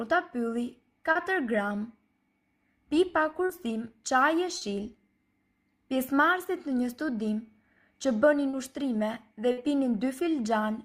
fruta pylli 4 gram. Pi pa kursim qaj e shil. Pjesmarsit në një studim që bënin ushtrime dhe pinin 2 fil gjan